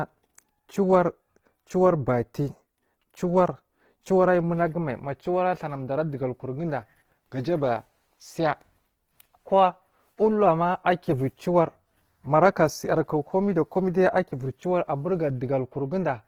ciwar bati ciwar ciwar ayi munagu mai ma ciwar stanadu ara dugal kurguda gaja aba tsaya uwolama kowa ulama akivir ciwar maraca suyar ku komai da komai de a kivir ciwar abul gadugal kur guda